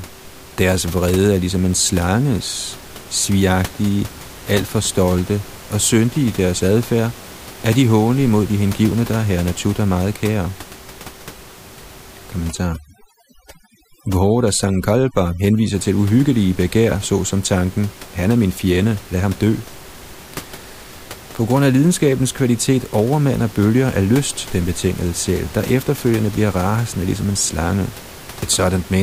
Deres vrede er ligesom en slanges, svigagtige, alt for stolte og syndige i deres adfærd, er de hånlige mod de hengivne, der er herren Achuta meget kære. Kommentar. Ghoda Sankalpa henviser til uhyggelige begær, såsom tanken, han er min fjende, lad ham dø, på grund af lidenskabens kvalitet overmander bølger af lyst den betingede sjæl, der efterfølgende bliver rasende ligesom en slange. Et sådan